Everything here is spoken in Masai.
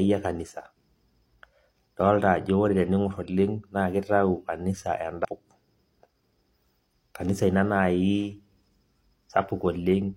e kanisa. Dolta ajo ore teniing'or oleng na kitau kanisa enda sapuk, kanisa ina nai sapuk oleng